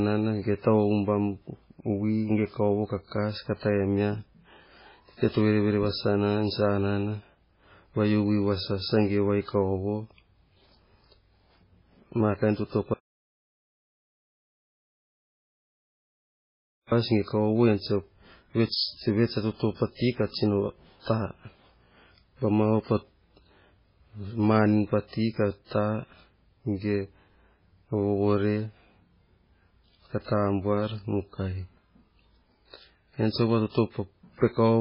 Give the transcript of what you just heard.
Tao o hebam vui. Ge o kaovo kakas ka ta emia. Teto vere vere vasasa en sanana. Va uvui vasasa ge va u kaovo vasasa. Ma kain toto kora upas ge kaovo ean tsa vegts a toto pati varah ta. Baim a op o manin pati varan ta. Ge vovore ka ta buar mukai. Ean tsa op a toto kaovo